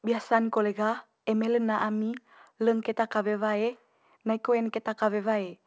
Biasa'n kole gah eme lena ami leng keta kawe wae nai koe'n keta kawe wae,